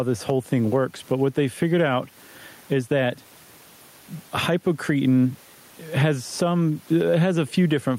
this whole thing works. But what they figured out is that hypocretin has some has a few different